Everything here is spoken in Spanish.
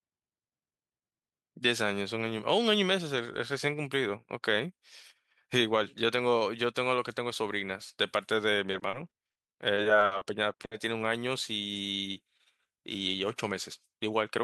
Diez años, un año. Oh, un año y meses, es es recién cumplido. Ok. Sí, igual, yo tengo, yo tengo lo que tengo es sobrinas de parte de mi hermano. Ella apenas apenas tiene un año y, y ocho meses. Igual, creo